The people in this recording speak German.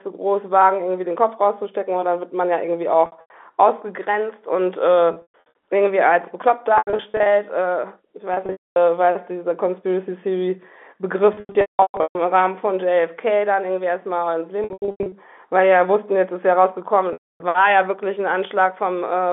zu groß wagen, irgendwie den Kopf rauszustecken, weil dann wird man ja irgendwie auch ausgegrenzt und äh, irgendwie als bekloppt dargestellt. Äh, ich weiß nicht, äh, weiß, dieser Conspiracy Theory-Begriff wurde ja auch im Rahmen von JFK dann irgendwie erstmal ins Leben gerufen, weil ja wussten, jetzt ist ja rausgekommen, war ja wirklich ein Anschlag vom, äh,